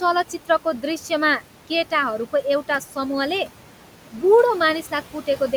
चलचित्रको दृष्यमा केटाहरूको एउटा समूहले बुढा मानिसलाई कुटेको